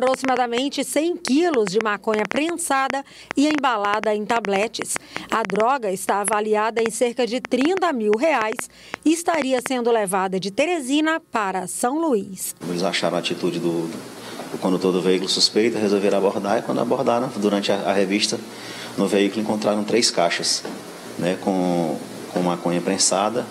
aproximadamente 100 quilos de maconha prensada e embalada em tabletes. A droga está avaliada em cerca de 30 mil reais e estaria sendo levada de Teresina para São Luís. Eles acharam a atitude do, quando todo veículo suspeito, resolveram abordar e quando abordaram, durante a, a revista, no veículo encontraram três caixas né, com, com maconha prensada,